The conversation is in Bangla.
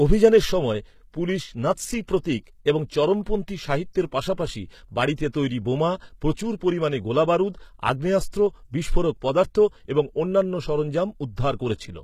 অভিযানের সময়, পুলিশ নাৎসি প্রতীক এবং চরমপন্থী সাহিত্যের পাশাপাশি, বাড়িতে তৈরি বোমা, প্রচুর পরিমাণে গোলাবারুদ, আগ্নেয়াস্ত্র, বিস্ফোরক পদার্থ এবং অন্যান্য সরঞ্জাম উদ্ধার করেছিল।